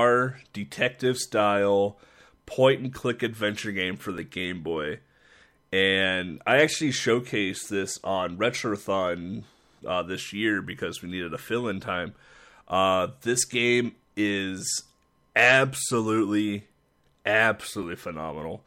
detective style point and click adventure game for the Game Boy. And I actually showcased this on Retrothon uh, this year because we needed a fill in time. Uh, this game is absolutely, absolutely phenomenal.